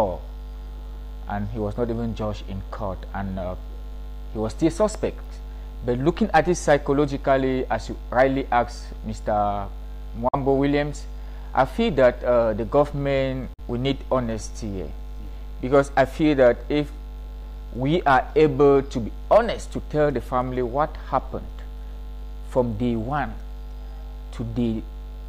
and he was not even judged in court and uh, he was still suspect but looking at it psychologically as you rightly asked mr mwambo williams i feel that uh, the government we need honesty because I feel that if we are able to be honest to tell the family what happened from day one to day